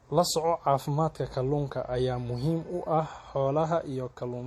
La socodka caafimaadka kalluunka ayaa muhiim u ah xoolaha iyo